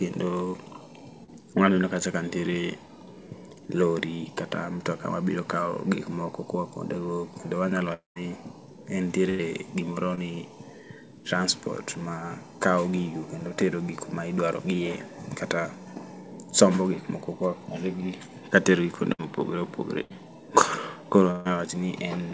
Kendo waneno ka kacha nitiere lorry kata mtoka mabiro kaw gik moko koa kuonde go kendo wanya ni nitie gimoro ni transport ma kawgi kendo terogi kuma idwarogie kata sombo gik moko koa kuondegi katero gi kuond emopogore opogore. Koro wanya wacho ni en